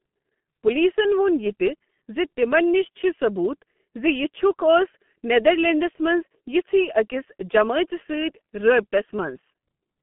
پُلیٖسن ووٚن یہِ تہِ ز تِمن نِش چھ ثبوٗت زِ یہِ چھۄكھ ٲس نیدرلینٛڈس منٛز یژھی أکِس جمٲژ سٕتۍ رابِطس منٛز۔